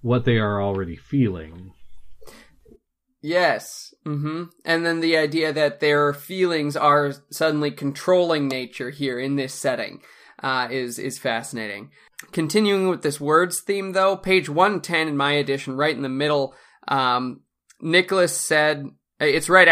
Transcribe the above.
what they are already feeling. Yes. hmm And then the idea that their feelings are suddenly controlling nature here in this setting uh, is is fascinating. Continuing with this words theme, though, page 110 in my edition, right in the middle, um, Nicholas said it's right